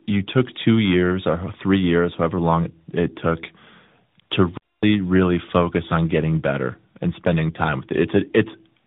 you took two years or three years, however long it, it took, to really, really focus on getting better and spending time with it. It's a it's